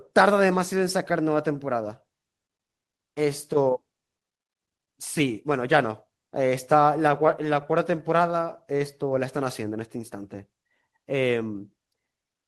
tarda demasiado en sacar nueva temporada. Esto, sí, bueno, ya no. Eh, está la, cua- la cuarta temporada, esto la están haciendo en este instante. Em,